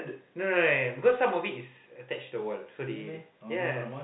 no no no no no because some of it is attached to one so they ya